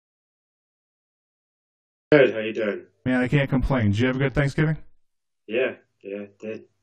Good. How you doing? Man, I can't complain. Did you have a good Thanksgiving? Yeah, yeah, it did.